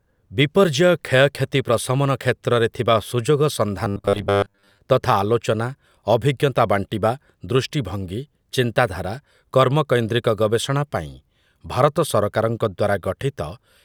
ବିପର୍ଯ୍ୟୟ କ୍ଷୟକ୍ଷତି ପ୍ରଶମନ କ୍ଷେତ୍ରରେ ଥିବା ସୁଯୋଗ ସନ୍ଧାନ କରିବା ତଥା ଆଲୋଚନା, ଅଭିଜ୍ଞତା ବାଣ୍ଟିବା, ଦୃଷ୍ଟିଭଙ୍ଗୀ, ଚିନ୍ତାଧାରା, କର୍ମକୈନ୍ଦ୍ରିକ ଗବେଷଣା ପାଇଁ ଭାରତ ସରକାରଙ୍କ ଦ୍ୱାରା ଗଠିତ